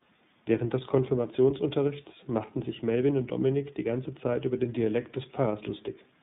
Während des Konfirmationsunterrichts machten sich Melvin und Dominik die ganze Zeit über den Dialekt des Pfarrers lustig.